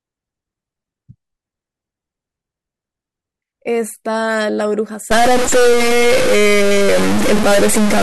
Está La Bruja Zárate, em, El Padre Sin